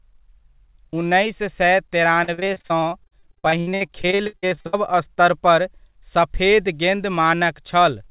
उन्नैस सँ तेरानबे सँ पहिने खेल के सब स्तर पर सफेद गेन्द मानक छल।